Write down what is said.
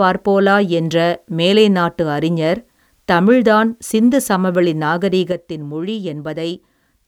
Parpola என்ற மேலை நாட்டு அறிஞர் தமிழ்தான் சிந்து சமவெளி நாகரீகத்தின் மொழி என்பதை